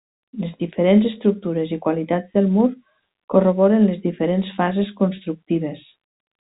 Les diferents estructures i qualitats del mur corroboren les diferents fases constructives.